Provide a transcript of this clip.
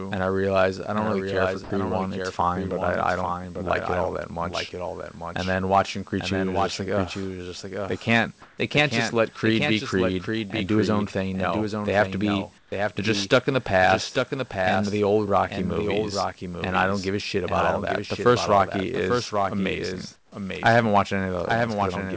and I realized I don't really care for Creed 1. It's fine, but I, I don't like it all that much. And then watching Creed 2 was just like, ugh. They can't they can't just let Creed be Creed and do his own thing. No. They have to be they're just stuck in the past and the old Rocky movies and I don't give a shit about all that. The first Rocky is amazing. I haven't watched any of the other ones because I don't give